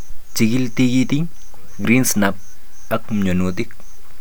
Chikil tikiitik, greensnap ak myaanwokik